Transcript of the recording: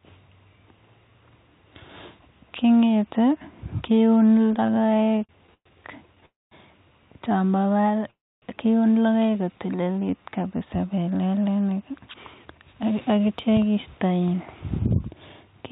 kingetee akeuun logoeek champa barak komnyee akeistaa palelenik pa kengaaa